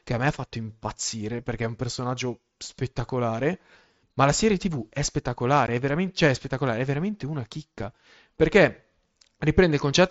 che a me ha fatto impazzire perché è un personaggio spettacolare. Ma la serie TV è spettacolare, è veramente, cioè, è spettacolare, è veramente una chicca. Perché riprende il concetto